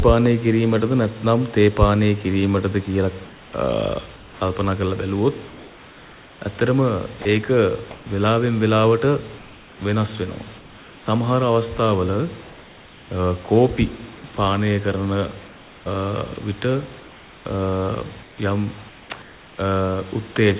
පානය කිරීමටද? නැත්තම් තේ පානය කිරීමටද? කියල කල්පනා කරලා බැලුවොත් ඇත්තටම ඒක වේලාවෙන් වෙලාවට වෙනස් වෙනවා. සමහර අවස්ථා වල කෝපි පානය කරන විට යම් උත්තේජනයක්